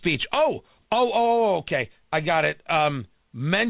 speech? Oh oh oh, oh okay, I got it. Um,